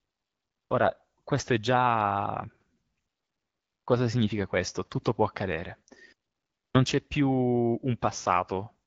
Ora, questo è già... Cosa significa questo? Tutto può accadere. Non c'è più un passato,